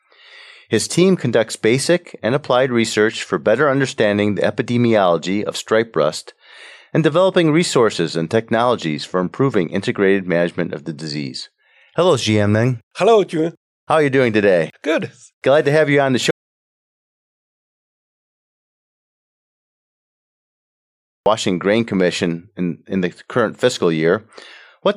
His team conducts basic and applied research for better understanding the epidemiology of stripe rust and developing resources and technologies for improving integrated management of the disease. Hello, Ning. Hello, Jun. How are you doing today? Good. Glad to have you on the show Washington Grain Commission in, in the current fiscal year. What